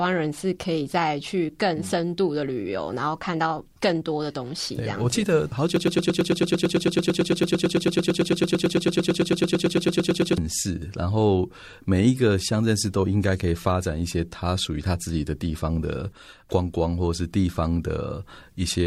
湾人是可以再去更深度的旅游，然后看到？更多的东西，我记得好久镇市，然后每一个乡镇市都应该可以发展一些它属于它自己的地方的观光，或者是地方的一些